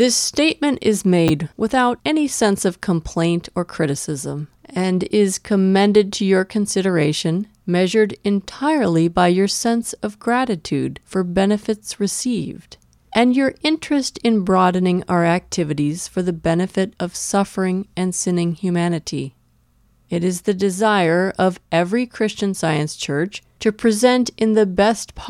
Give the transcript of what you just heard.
This statement is made without any sense of complaint or criticism, and is commended to your consideration, measured entirely by your sense of gratitude for benefits received, and your interest in broadening our activities for the benefit of suffering and sinning humanity. It is the desire of every Christian Science church to present in the best